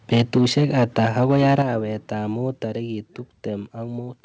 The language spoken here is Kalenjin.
Betusyek ata akoi arawetap mut tarik tuptem ak mut.